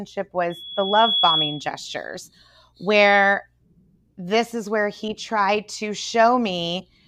was the love bombing gestures, where this is where he tried to show me